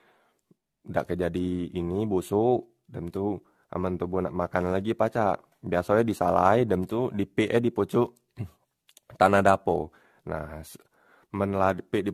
dak ke jadi ini bosok, dem tu amen toboh nak makan e lagi pacak, biaso e disalai dem tu di pek e di pocok tanah dapo, nah se men la di pek di